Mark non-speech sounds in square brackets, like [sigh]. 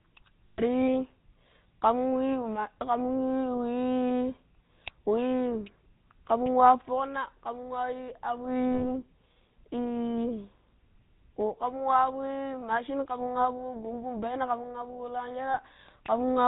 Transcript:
ƙirai ƙam no̱ng [hesitation] wui wii ƙam nong waap fa̱kna, kam nong abu ii [hesitation] ƙam no̱ng wu abu macin kam nong wu abu gungum baina, ƙam no̱ng wu abu lwangshara, ƙam no̱ng